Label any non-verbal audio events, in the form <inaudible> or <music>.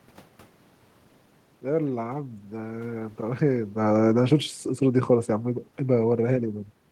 يا العب ده انت <laughs> ده ده ما شفتش الصورة دي خالص يا عم يبقى يبقى وريها لي بقى.